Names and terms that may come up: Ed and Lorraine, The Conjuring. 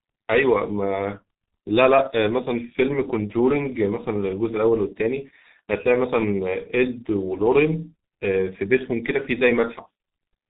ايوه ما لا لا آه، مثلا في فيلم كونجورنج مثلا الجزء الاول والتاني هتلاقي مثلا اد ولورين آه، في بيتهم كده في زي متحف